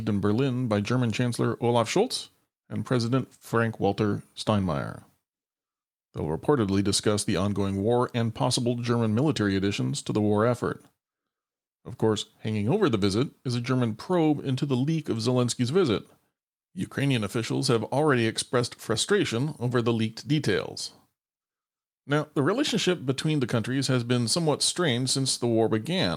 in Berlin by German Chancellor Olaf Scholz and President Frank Walter Steinmeier. They'll reportedly discuss the ongoing war and possible German military additions to the war effort. Of course, hanging over the visit is a German probe into the leak of Zelensky's visit. Ukrainian officials have already expressed frustration over the leaked details. Now, the relationship between the countries has been somewhat strained since the war began,